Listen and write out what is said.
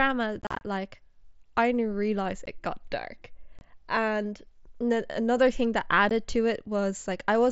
drama that like i didn't realize it got dark and n- another thing that added to it was like i was